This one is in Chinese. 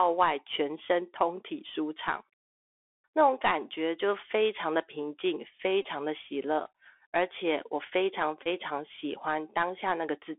外，全身通体舒畅，那种感觉就非常的平静，非常的喜乐，而且我非常非常喜欢当下那个自